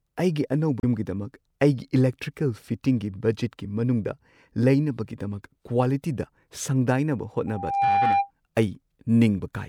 ꯑꯩꯒꯤ ꯑꯅꯧꯕ ꯌꯨꯝꯒꯤꯗꯃꯛ ꯑꯩꯒꯤ ꯏꯂꯦꯛꯇ꯭ꯔꯤꯀꯦꯜ ꯐꯤꯇꯤꯡꯒꯤ ꯕꯖꯦꯠꯀꯤ ꯃꯅꯨꯡꯗ ꯂꯩꯅꯕꯒꯤꯗꯃꯛ ꯀ꯭ꯋꯥꯂꯤꯇꯤꯗ ꯁꯪꯗꯥꯏꯅꯕ ꯍꯣꯠꯅꯕ ꯇꯥꯕꯅ ꯑꯩ ꯅꯤꯡꯕ ꯀꯥꯏ꯫